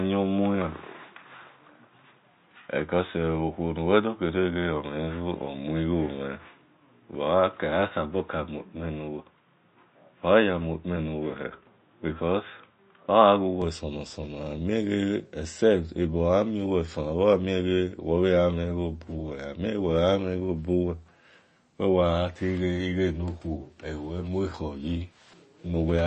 yan muyan cos okhu na wekere omuiyo fo nee eya kagha mue kpen nawe bha ya muekpen nuwe he because ogha ghawe sono-sono except ebeyon uni aghamie uwe mha gha mhe igho buwe uwewn tie ighe nokhuo uwe muekhoye nuwe khia